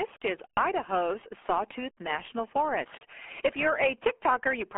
list is Idaho's Sawtooth National Forest. If you're a TikToker, you